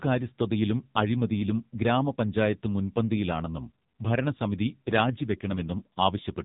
കെടുകാര്യസ്ഥതയിലും അഴിമതിയിലും ഗ്രാമപഞ്ചായത്ത് മുൻപന്തിയിലാണെന്നും ഭരണസമിതി രാജിവയ്ക്കണമെന്നും ആവശ്യപ്പെട്ടു